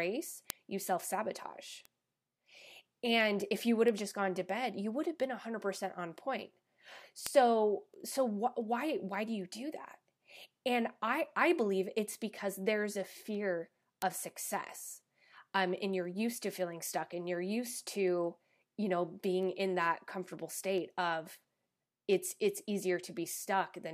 race, you self sabotage. And if you would have just gone to bed, you would have been 100% on point. So, so wh- why, why do you do that? And I, I believe it's because there's a fear of success. Um, and you're used to feeling stuck and you're used to, you know, being in that comfortable state of, it's it's easier to be stuck than